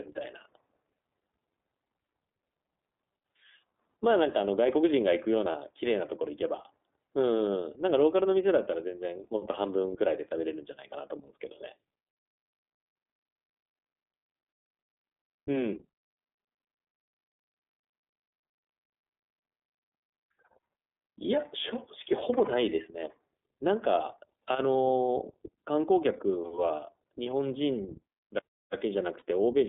みたいな。まあなんかあの外国人が行くような綺麗なところ行けば、うん、なんかローカルの店だったら全然もっと半分くらいで食べれるんじゃないかなと思うんですけどね。うん。いや、正直ほぼないですね。なんか、あのー観光客は日本人だけじゃなくて欧米